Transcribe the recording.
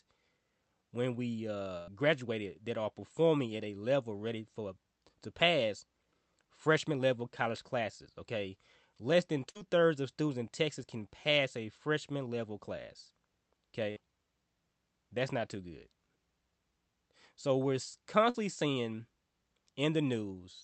when we uh, graduated that are performing at a level ready for to pass freshman level college classes. Okay, Less than two thirds of students in Texas can pass a freshman level class. Okay? That's not too good. So we're constantly seeing in the news,